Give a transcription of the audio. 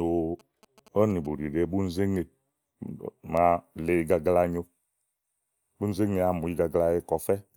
nyòo ówò nì búɖìɖe búni zé ŋè màa lèe igagla anyo búni zé ŋe amù igagla ekè ɔfɛ